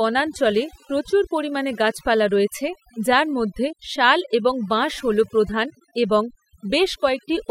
বনাঞ্চলে প্রচুর পরিমাণে গাছপালা রয়েছে যার মধ্যে শাল এবং বাঁশ হল প্রধান এবং বেশ কয়েকটি